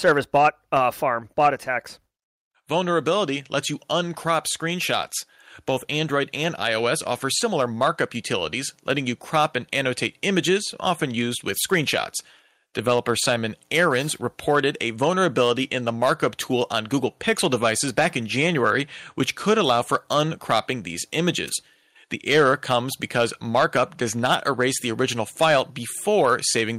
service bot uh, farm, bot attacks. Vulnerability lets you uncrop screenshots. Both Android and iOS offer similar markup utilities, letting you crop and annotate images, often used with screenshots. Developer Simon Aarons reported a vulnerability in the markup tool on Google Pixel devices back in January, which could allow for uncropping these images. The error comes because markup does not erase the original file before saving